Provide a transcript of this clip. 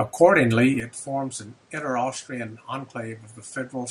Accordingly, it forms an inner-Austrian exclave of the federal